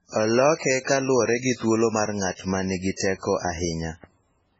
Oloke kaluwore gi thuolo mar ng�at ma nigi teko ahinya.